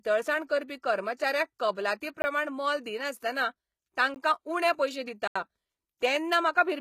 नितळसाण करपी कर्मचाऱ्यांक कबलाती प्रमाण मोल दिनासतना तांकां उणे पयशे दिता तेन्ना म्हाका